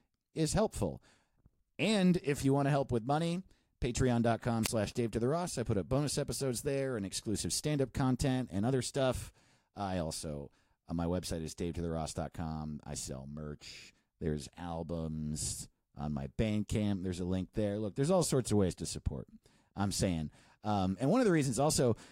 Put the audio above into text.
is helpful. And if you want to help with money, patreon.com slash Dave to the Ross. I put up bonus episodes there and exclusive stand up content and other stuff. I also, on uh, my website is dave Ross.com. I sell merch, there's albums on my Bandcamp. There's a link there. Look, there's all sorts of ways to support. I'm saying. Um, and one of the reasons also